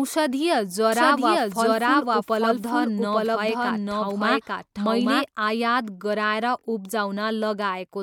औषधीय जरा वा फलफुल उपलब्ध नभएका ठाउँमा मैले आयात गराएर उब्जाउन लगाएको